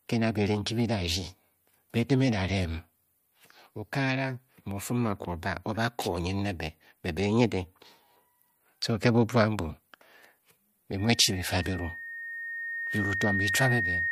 ke na bi ry nki bi da rdyi be e-dim eda-rem okagara mu o-fum akwu o-ba, o ba koo nyin ne be, be be-e nyide so ke bubuo ambu be bi mu bi chi kifad byiru, byiru to mbi byi chuabe be